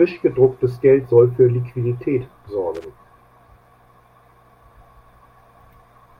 Frisch gedrucktes Geld soll für Liquidität sorgen.